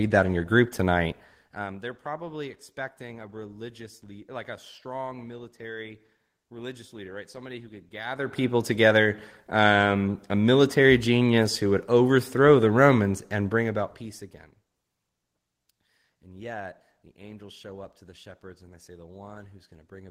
that in your group tonight. Um, they're probably expecting a religious like a strong military religious leader, right? Somebody who could gather people together, um, a military genius who would overthrow the Romans and bring about peace again. And yet, the angels show up to the shepherds and they say, The one who's going to bring